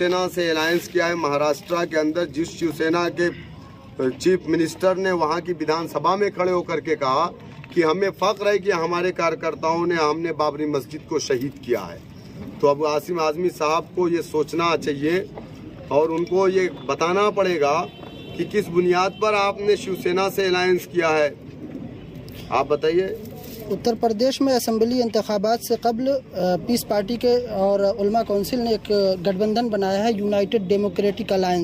शिवसेना से अलायंस किया है महाराष्ट्र के अंदर जिस शिवसेना के चीफ मिनिस्टर ने वहाँ की विधानसभा में खड़े होकर के कहा कि हमें फ़ख्र है कि हमारे कार्यकर्ताओं ने हमने बाबरी मस्जिद को शहीद किया है तो अब आसिम आज़मी साहब को ये सोचना चाहिए और उनको ये बताना पड़ेगा कि किस बुनियाद पर आपने शिवसेना से अलायंस किया है आप बताइए उत्तर प्रदेश में असम्बली इंतबात से कबल पीस पार्टी के और उलमा कौंसिल ने एक गठबंधन बनाया है यूनाइटेड डेमोक्रेटिक अलायंस